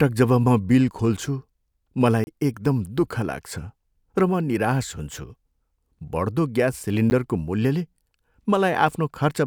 जब म बिल खोल्छु, मलाई एकदम दुःख लाग्छ र म निराश हुन्छु। बढ्दो ग्यास सिलिन्डरको मूल्यले मलाई आफ्नो खर्चबारे